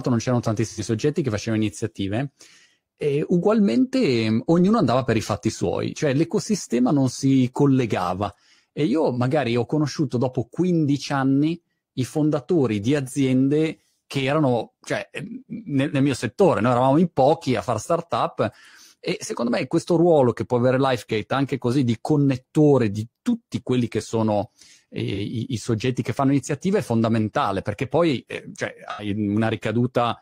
non c'erano tantissimi soggetti che facevano iniziative, e ugualmente ehm, ognuno andava per i fatti suoi, cioè l'ecosistema non si collegava. E io magari ho conosciuto dopo 15 anni i fondatori di aziende che erano, cioè, ehm, nel, nel mio settore, noi eravamo in pochi a fare startup e secondo me questo ruolo che può avere Lifegate, anche così di connettore di tutti quelli che sono eh, i, i, soggetti che fanno iniziative, è fondamentale perché poi eh, cioè, una ricaduta